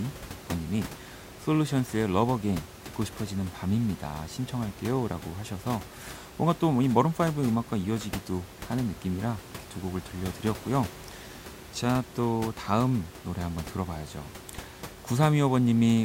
현심252번님이 솔루션스의 러버게인 듣고 싶어지는 밤입니다. 신청할게요. 라고 하셔서 뭔가 또이 머름5의 음악과 이어지기도 하는 느낌이라 이렇게 두 곡을 들려드렸고요. 자, 또 다음 노래 한번 들어봐야죠. 9325번님이